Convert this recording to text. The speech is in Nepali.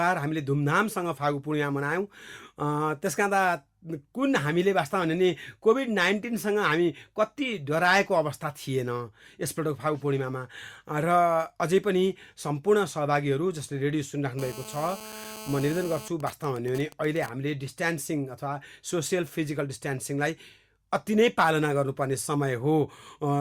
हामीले धुमधामसँग फागु पूर्णिमा मनायौँ त्यस कारण कुन हामीले वास्तव भने नि कोभिड नाइन्टिनसँग हामी कति डराएको अवस्था थिएन यसपल्टको फागु पूर्णिमामा र अझै पनि सम्पूर्ण सहभागीहरू जसले रेडियो सुनिराख्नु भएको छ म निवेदन गर्छु वास्तव भन्यो भने अहिले हामीले डिस्ट्यान्सिङ अथवा सोसियल फिजिकल डिस्ट्यान्सिङलाई अति नै पालना गर्नुपर्ने समय हो